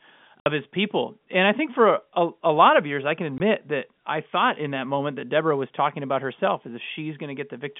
of his people. And I think for a, a, lot of years, I can admit that I thought in that moment that Deborah was talking about herself as if she's going to get the victory